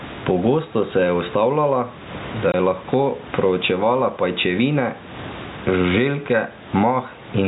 Pogosto se je ustavljala, da je lahko proučevala pajčevine, žuželke, mah in